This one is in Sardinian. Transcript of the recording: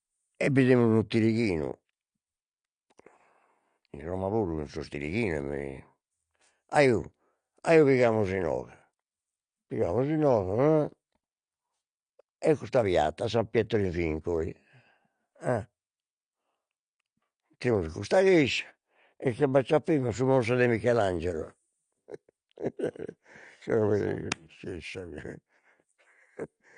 e bidemus unu tirighinu, in Roma puru custos tirighinos ajo ajo pigamus inoghe pigamus inoghe e custa piatta San Pietro in Vincoli a custa chescia e chie b'acciappemus. Su corso de Michelangelo